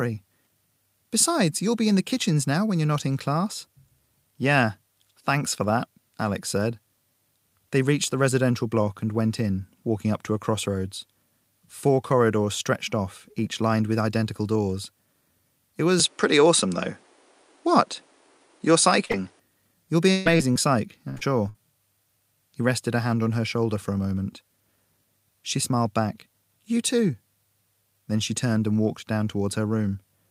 worry. Besides, you'll be in the kitchens now when you're not in class. Yeah, thanks for that, Alex said. They reached the residential block and went in, walking up to a crossroads. Four corridors stretched off, each lined with identical doors. It was pretty awesome, though. What? You're psyching. You'll be an amazing psych, I'm sure. He rested a hand on her shoulder for a moment. She smiled back. You too. Then she turned and walked down towards her room.